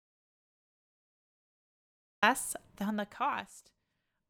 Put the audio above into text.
less than the cost